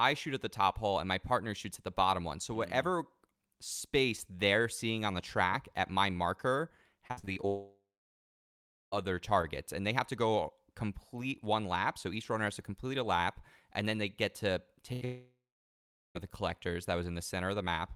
I shoot at the top hole and my partner shoots at the bottom one. So hmm. whatever space they're seeing on the track at my marker has the other targets and they have to go complete one lap. So each runner has to complete a lap and then they get to take of the collectors that was in the center of the map.